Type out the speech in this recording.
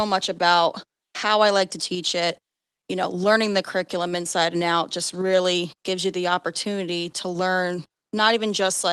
much about how I like to teach it. You know, learning the curriculum inside and out just really gives you the opportunity to learn not even just